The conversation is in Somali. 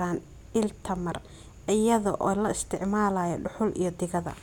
karaan il tamar iyadoo la isticmaalayo dhuxul iyo digada.